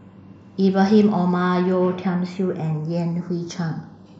Ibrahim Omar Yeo Tiam Siew and Yan Hui Chang